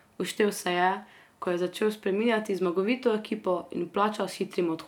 Uštel se je, ko je začel spreminjati zmagovito ekipo, in plačal s hitrim